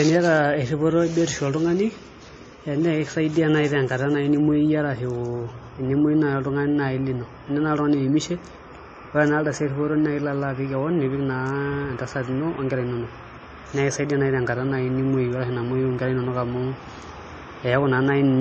Tenipik eripoto ebiotisho oltung'ani naa kisaidia naai tenkata nimuoi iyie arashu enemuoyu naai oltung'ani naai lino enira naai oltung'ani oemishe ore ena ardasi erripoto naa ilo naa alo apik keon nipik entasat ino onkera inonok naa kakaisaidia naai tenkata nimuoyu arashu namuoyu nkera inonok amu eeku naa naai ninye